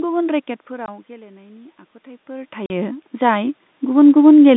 गुबुन रेकेटफोराव गेलेनायनि आखुथायफोर थायो जाय गुबुन गुबुन